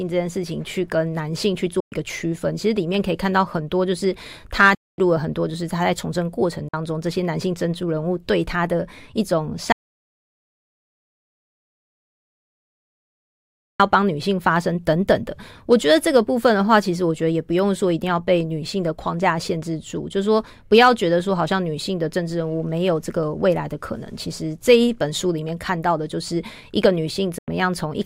这件事情去跟男性去做个区分。其实里面可以看到很多，就是他录了很多，就是他在从政过程当中，这些男性珍珠人物对他的一种善要帮女性发声等等的。我觉得这个部分的话，其实我觉得也不用说一定要被女性的框架限制住，就是说不要觉得说好像女性的政治人物没有这个未来的可能。其实这一本书里面看到的就是。是一个女性怎么样从一